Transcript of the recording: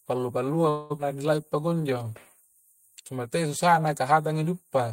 pallu-pallua punna dilaui pakunjo cuma te susanna ka hatangi diguppa